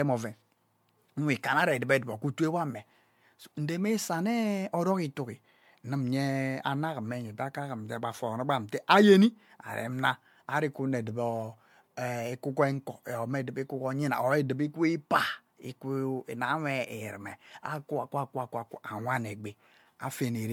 irem oven nwe kamna ari edube ebuboo keutu ewamme Nreme isanea orok itugi, nnum-yee Anakum mme enya biaka aukum biabe aforo-ne gbam nnea ahyeni aremna, ari cuba eduboo oor onyena eduboo ikwu ke ikpaa ikwu nnawe irume. Akwu-kwu akwu-kwu akwu-kwu awan egbi afeneren.